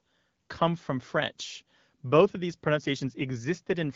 come from French. Both of these pronunciations existed in